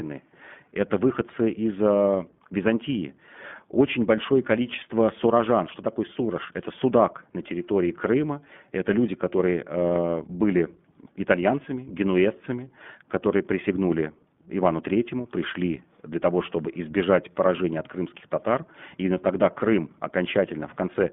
Это выходцы из э, Византии. Очень большое количество сурожан. Что такое сурож? Это судак на территории Крыма. Это люди, которые э, были итальянцами, генуэзцами, которые присягнули Ивану Третьему пришли для того, чтобы избежать поражения от крымских татар. именно тогда Крым окончательно в конце